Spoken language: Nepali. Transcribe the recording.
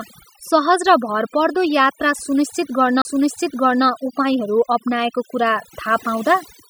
सहज र भरपर्दो यात्रा सुनिश्चित गर्न उपायहरू अपनाएको कुरा थाहा पाउँदा